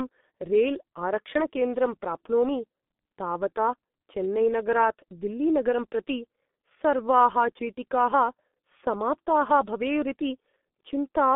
रैल्आरक्षणकेन्द्रं प्राप्नोमि तावता चेन्नैनगरात् दिल्लीनगरं प्रति सर्वाः चीटिकाः समाप्ताः भवेयुरिति